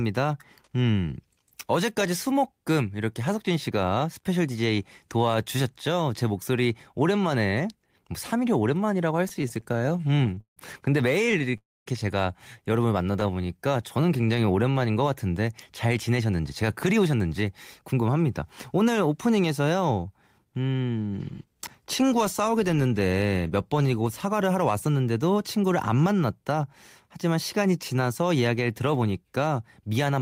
들었습니다. 음. 어제까지 수목금 이렇게 하석진 씨가 스페셜 DJ 도와주셨죠. 제 목소리 오랜만에 3일이 뭐 오랜만이라고 할 수 있을까요? 음. 근데 매일 이렇게 제가 여러분을 만나다 보니까 저는 굉장히 오랜만인 것 같은데 잘 지내셨는지 제가 그리우셨는지 궁금합니다. 오늘 오프닝에서요. 음. 친구와 싸우게 됐는데 몇 번이고 사과를 하러 왔었는데도 친구를 안 만났다. 하지만 시간이 지나서 이야기를 들어보니까 미안한